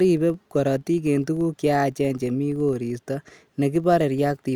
koribe korotik en tuguk cheyachen chemi koristo negibare reactive